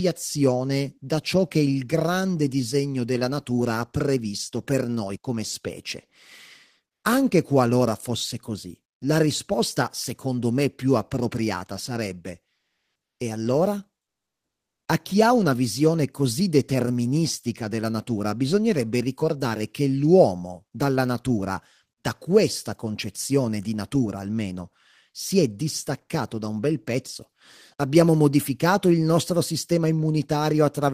deviazione da ciò che il grande disegno della natura ha previsto per noi come specie. Anche qualora fosse così, la risposta secondo me più appropriata sarebbe E allora? A chi ha una visione così deterministica della natura bisognerebbe ricordare che l'uomo dalla natura, da questa concezione di natura almeno, si è distaccato da un bel pezzo. Abbiamo modificato il nostro sistema immunitario attraverso